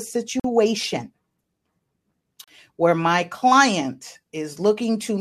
situation where my client is looking to